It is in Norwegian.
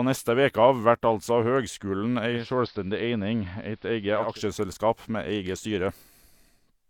neste veke av vert altså høgskulen ei sjølvstendig eining , eit eige aksjeselskap med eige styre.